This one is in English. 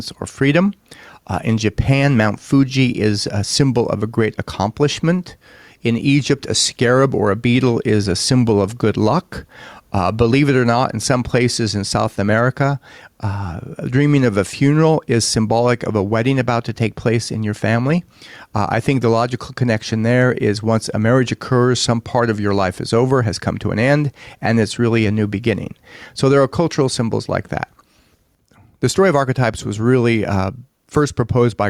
or freedom. Uh, in Japan, Mount Fuji is a symbol of a great accomplishment. In Egypt, a scarab or a beetle is a symbol of good luck. Uh, believe it or not, in some places in South America, uh, dreaming of a funeral is symbolic of a wedding about to take place in your family. Uh, I think the logical connection there is once a marriage occurs, some part of your life is over, has come to an end, and it's really a new beginning. So there are cultural symbols like that. The story of archetypes was really uh, first proposed by